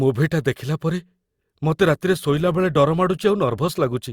ମୁଭିଟା ଦେଖିଲା ପରେ, ମତେ ରାତିରେ ଶୋଇଲାବେଳେ ଡର ମାଡ଼ୁଚି ଆଉ ନର୍ଭସ୍ ଲାଗୁଚି ।